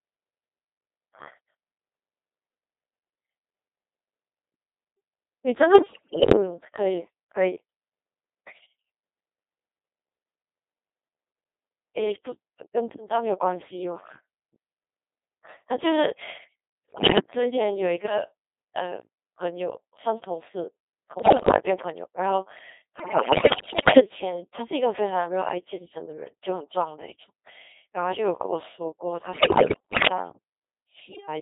你真的是，嗯，可以，可以。诶，不，跟成长没有关系吧？他就是，我就之前有一个呃朋友，算是同事，同事后来变朋友。然后他是之前他是一个非常热爱健身的人，就很壮的那种。然后他就有跟我说过，他喜欢早上起来